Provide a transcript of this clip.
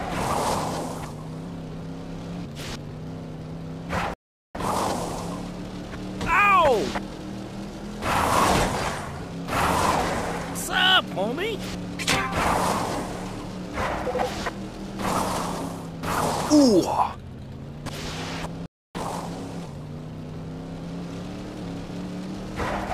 Ooh.